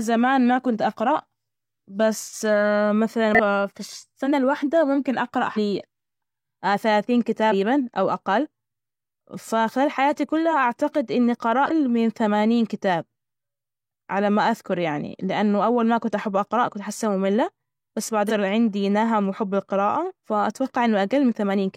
زمان ما كنت أقرأ، بس مثلا ففي السنة الواحدة ممكن أقرأ حوالي ثلاثين كتاب تجريبا أو أقل، فخلال حياتي كلها أعتقد إني قرأت أجل من ثمانين كتاب. على ما أذكر يعني لأنه أول ما كنت أحب أقرأ كنت أحسه مملة، بس بعدين صار عندي نهم وحب للقراءة، فأتوقع إنه أجل من ثمانين